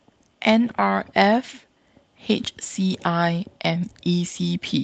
N R F H C I and E C P